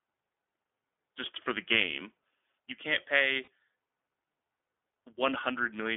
just for the game. You can't pay 100 million